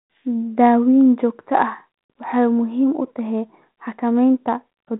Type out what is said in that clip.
Daawaynta joogtada ahi waxay muhiim u tahay xakamaynta